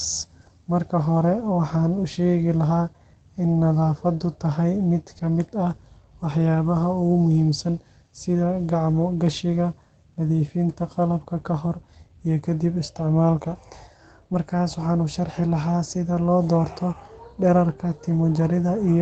Marka hore, waxaan u sheegi lahaa in nadaafaddu tahay mid ka mid ah waxyaabaha ugu muhiimsan, sida gacmo-gashiga, nadiifinta qalabka ka hor iyo kadib isticmaalka. Markaas waxaan u sharxi lahaa sida loo doorto dhererka timo-jaridda